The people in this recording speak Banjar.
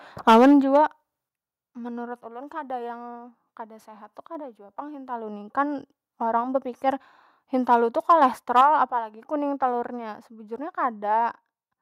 amun jua menurut ulun kada yang kada sehat tu kada jua pang hintalu ni kan orang bepikir hintalu tu kolestrol apalagi kuning telur nya sebujurnya kada,